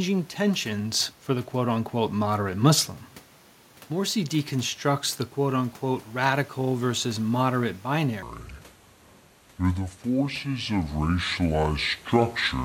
tensions for the quote unquote moderate Muslim. Morsi deconstructs the quote unquote radical versus moderate binary through the forces of racialized structures